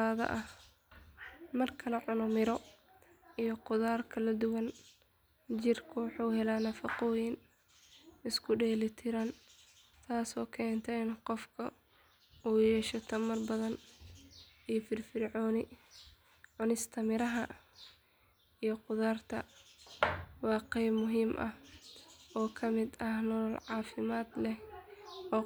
ah. Marka la cuno miro iyo khudaar kala duwan, jirku wuxuu helaa nafaqooyin isku dheeli tiran taasoo keenta in qofka uu yeesho tamar badan iyo firfircooni. Cunista miraha iyo khudaarta waa qayb muhiim ah oo ka mid ah nolol caafimaad leh oo